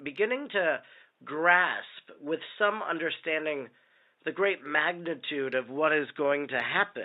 beginning to grasp with some understanding the great magnitude of what is going to happen.